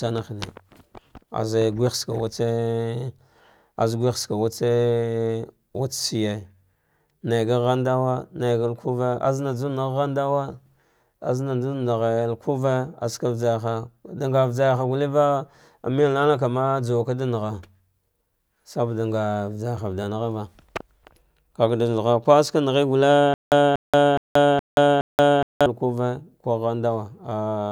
hine, azejehts wutsa watsa watsa shiye, naiga ghadaw naiga lukuve, azna jun gha ghaɗuwa az na juwa ngha lukuve, amenana kana juwaka da ngha saboɗa nga vasar ha vada na ghava ka kada ngha ah saka a ghen gull lukuve ko ghanɗawa